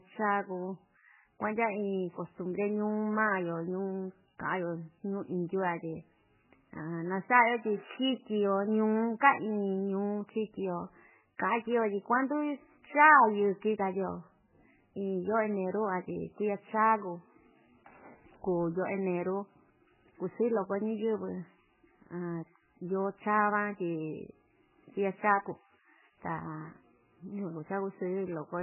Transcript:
chaa kuu kuandya iin kostumbre ñuu maa‑yo ñuu ka'an‑yo ñuu indyu ya tyi nasa'a‑yo tyi chityi‑yo ñuun ka iin ñuun chityi‑yo katyi‑yo tyi kuandu chaa yɨki katyi‑yo iin yoo eneru van tyi kuiya chaa kuu kuu yoo eneru kusɨɨ loko ñiyɨvɨ yoo chaa van tyi kuiya chaa kuu ta yukuan kuu cha‑kusɨɨ loko‑yo.